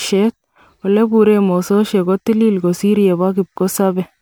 Olebureen mososhek ko tiliil kosiir yepo kipkosobee